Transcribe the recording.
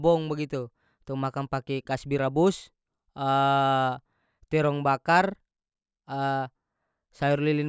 kabong bagitu tong makan pake kasbi rabus terong bakar sayur lilin